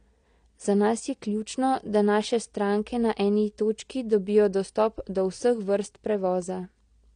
Za nas je ključno, da naše stranke na eni točki dobijo dostop do vseh vrst prevoza.